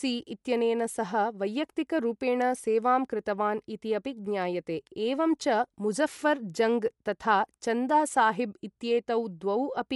इत्यनेन सह वैयक्तिकरूपेण सेवां कृतवान् इति अपि ज्ञायते, एवं च मुज़ऴ्ऴर् जङ्ग् तथा चन्दा साहिब् इत्येतौ द्वौ अपि